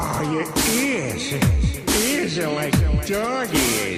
your ears. Your ears are like dog ears.